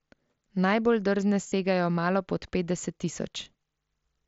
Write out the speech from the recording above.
Najbolj drzne segajo malo pod petdeset tisoč.